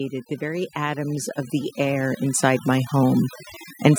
the very atoms of the air inside my home, and